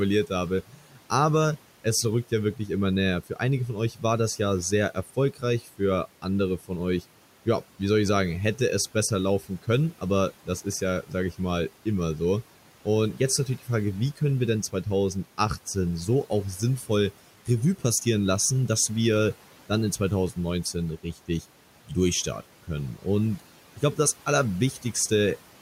formuliert habe. Aber es rückt ja wirklich immer näher. Für einige von euch war das ja sehr erfolgreich, für andere von euch, ja, wie soll ich sagen, hätte es besser laufen können, aber das ist ja, sage ich mal, immer so. Und jetzt natürlich die Frage, wie können wir denn 2018 so auch sinnvoll Revue passieren lassen, dass wir dann in 2019 richtig durchstarten können. Und ich glaube, das Allerwichtigste